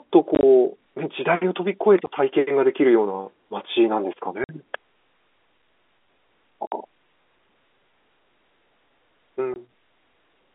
とこう、ね、時代を飛び越えた体験ができるような街なんですかね。あうん。